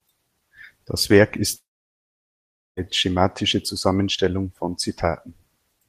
Das Werk ist eine schematische Zusammenstellung von Zitaten.